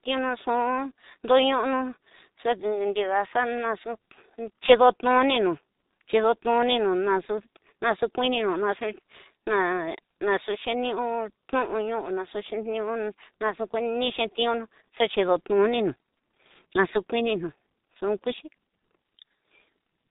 xetiunu, nxu ndonuñunu ndida xa tiyotununu, tiyotununu nxu nxu kuñinu o ña xi xetiunu ñunu ñu o ña xeni nu o ña xetiunu xa tiyido tnuninu naxu ñuniñu nxu kuxi.